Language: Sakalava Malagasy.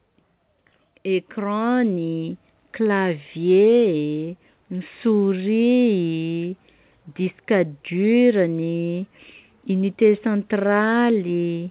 écran-ny, klavie e, ny souris, disque durany, unité centraly,